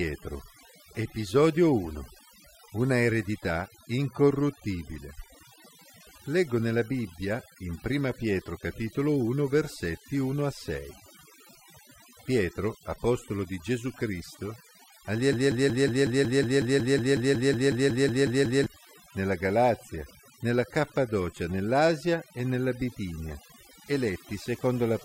Pietro, episodio 1. Una eredità incorruttibile. Leggo nella Bibbia, in Prima Pietro capitolo 1, versetti 1 a 6. Pietro, apostolo di Gesù Cristo, agli nella Galazia, nella Cappadocia, nell'Asia e nella Bitinia, eletti secondo la